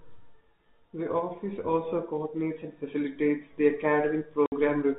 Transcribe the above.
The office also coordinates and facilitates the academic program review